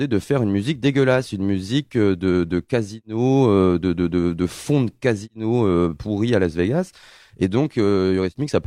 de faire une musique dégueulasse, une musique euh, de, casino, euh, de, de, fond de casino pourri à Las Vegas. Et donc, Eurythmics a